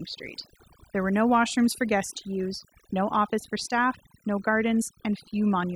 Street. There were no washrooms for guests to use, no office for staff, no gardens, and few